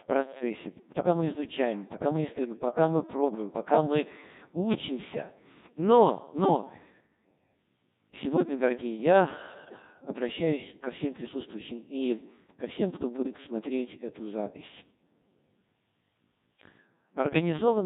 в процессе, пока мы изучаем, пока мы исследуем, пока мы пробуем, пока мы учимся. Но, но, сегодня, дорогие, я обращаюсь ко всем присутствующим и ко всем, кто будет смотреть эту запись. Организовано